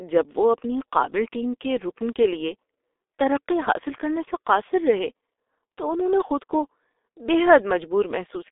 ‏جب وہ اپنی قابل ٹیم کے رکن کے لیے ترقی حاصل کرنے سے قاصر رہے تو انہوں نے خود کو بے حد مجبور محسوس